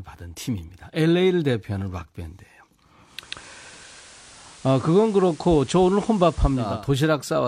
받은 팀입니다. LA를 대표하는 락 밴드예요. 아, 그건 그렇고 저 오늘 혼밥합니다. 도시락